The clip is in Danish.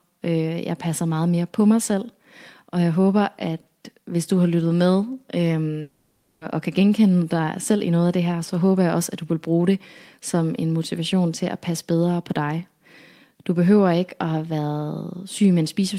Øh, jeg passer meget mere på mig selv og jeg håber, at hvis du har lyttet med øhm, og kan genkende dig selv i noget af det her, så håber jeg også, at du vil bruge det som en motivation til at passe bedre på dig. Du behøver ikke at have været syg med en